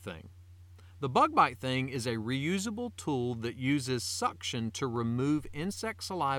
thing. The bug bite thing is a reusable tool that uses suction to remove insect saliva